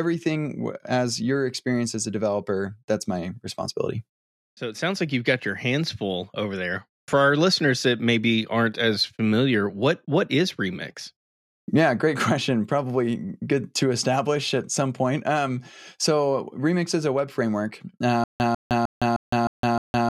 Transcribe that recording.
everything as your experience as a developer. That's my responsibility. So it sounds like you've got your hands full over there. For our listeners that maybe aren't as familiar, what what is Remix? Yeah, great question. Probably good to establish at some point. Um, so Remix is a web framework um,